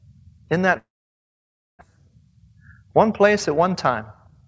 in that One place at one time.